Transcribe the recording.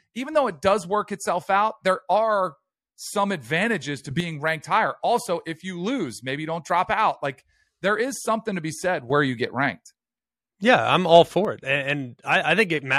even though it does work itself out, there are some advantages to being ranked higher. Also, if you lose, maybe you don't drop out. Like there is something to be said where you get ranked. Yeah, I'm all for it, and, and I, I, think it